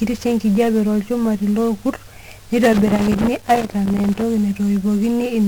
enkitisho enkijiape tolchumati lorkurt neitobirakini aitanana entoki naitoipokino